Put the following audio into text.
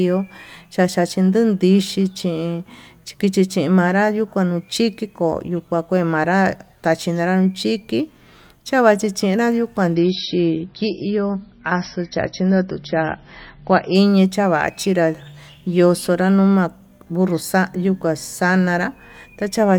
chacha chindu ndixhii chin kichin manra yuu kuanuchiko ko'o kua ke'e manrá tachin nara chiki chavan chichina yuu kuan ndixhí, kiuu axuuna tucha'a kuaiñi chava'a chinrá yo'o xonra yunio xayuu kuaxanara kuachi